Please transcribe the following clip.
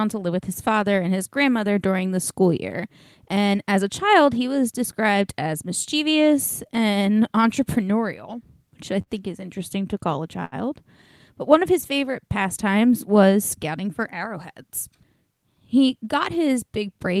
on to live with his father and his grandmother during the school year. And as a child, he was described as mischievous and entrepreneurial which I think is interesting to call a child. But one of his favorite pastimes was scouting for arrowheads. He got his big break